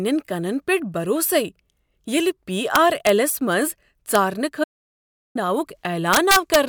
پننٮ۪ن کنن پٮ۪ٹھ بھروسٕے ییٚلہ پی۔ آر۔ ایلس منٛز ژارنہٕ ناوک اعلان آو کرنہٕ۔